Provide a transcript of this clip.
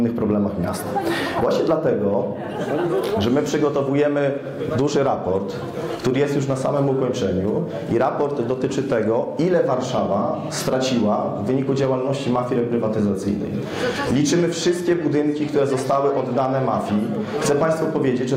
problemach miasta. Właśnie dlatego, że my przygotowujemy duży raport, który jest już na samym ukończeniu i raport dotyczy tego, ile Warszawa straciła w wyniku działalności mafii reprywatyzacyjnej. Liczymy wszystkie budynki, które zostały oddane mafii mafii. Chcę Państwu powiedzieć, że